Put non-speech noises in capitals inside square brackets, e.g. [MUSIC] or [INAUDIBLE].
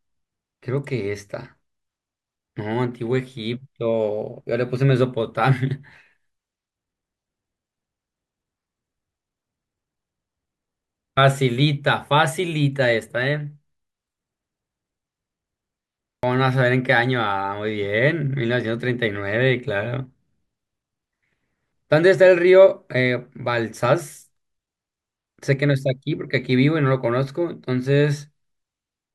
Creo que esta. No, Antiguo Egipto. Yo le puse Mesopotamia. [LAUGHS] Facilita, facilita esta, ¿eh? ¿Cómo no vas a saber en qué año? Ah, muy bien. mil novecientos treinta y nueve claro. ¿Dónde está el río eh, Balsas? Sé que no está aquí porque aquí vivo y no lo conozco. Entonces,